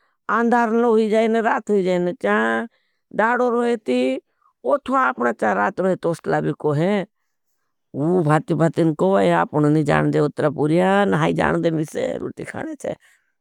अंधारनलो ही जाए ने रात ही जाए ने चाँ। दाड़ो रहे थी, ओथो आपना चाँ रात रहे तोस्ला भी कोहे। वो भात भात इनको वह आप उननी जान दे उत्रपुर्या, नहीं जान दे मिसे रूटी खाने से,